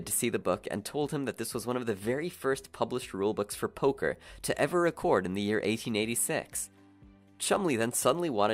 to see the book and told him that this was one of the very first published rulebooks for poker to ever record in the year 1886. Chumlee then suddenly wanted